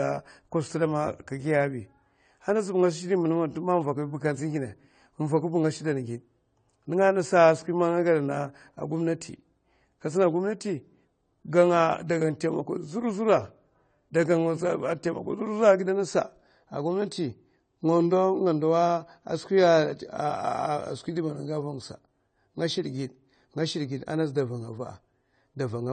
ginè ko ndo man n'vaka ɓi agasa ba, kadzi ginè nènga'aa ngasa a skwi man nga gaèana a gomnati ka tsina a gomnati da ganga tèmè. a huè zur zura. a huè zur zura a skwi man nga shidan giè a gomnati, da vanga